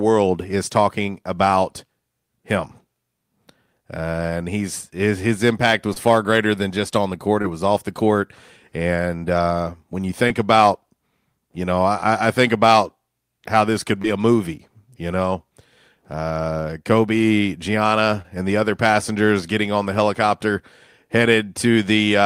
world is talking about him. and he's his his impact was far greater than just on the court; it was off the court. And uh, when you think about, you know, I, I, think about how this could be a movie. You know, uh, Kobe, Gianna, and the other passengers getting on the helicopter headed to the